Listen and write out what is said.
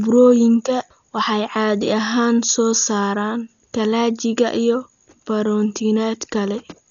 buroyinka waxay caadi ahaan soo saaraan kolajka iyo borotiinada kale.